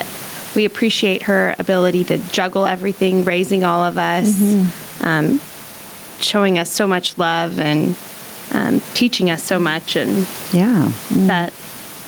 we appreciate her ability to juggle everything, raising all of us, mm-hmm. um, showing us so much love and um, teaching us so much. And yeah, that